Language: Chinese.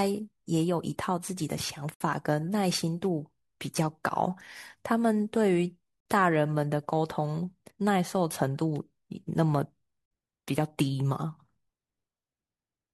也有一套自己的想法跟耐心度比较高，他们对于大人们的沟通耐受程度那么比较低吗？